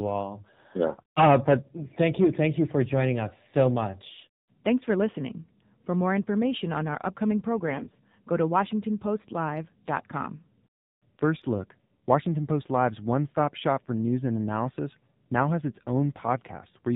all yeah. Uh, but thank you thank you for joining us so much thanks for listening for more information on our upcoming programs go to washingtonpostlive.com first look washington post live's one-stop shop for news and analysis now has its own podcast where you